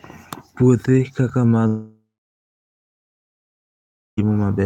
Puothe kaka mag chiemo maber.